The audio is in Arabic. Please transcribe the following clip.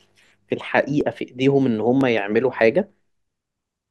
في الحقيقه في ايديهم ان هم يعملوا حاجه